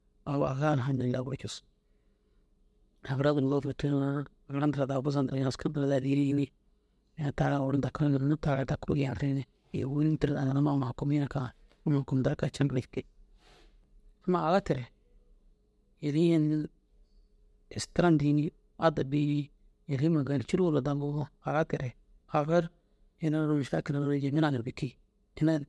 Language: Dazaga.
au aga allaham dirilai buru cussu. Agira ntira da fuzantirigi aska ntira da dîrigi ni ina ta duro daku ru jantirigi ni nî nturu na ginna amma hukumtira kaa caŋkir jiki ammai aga tere ini ai istiram dîi ni adab dîi ni irrima gal cûrowu ru da nuzugi ni aga tere aga ru ina ara mušakilara jamena na bêki